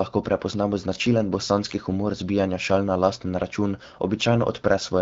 lahko prepoznamo značilen bosanski humor zbijanja šal na lasten račun, običajno odpre svoje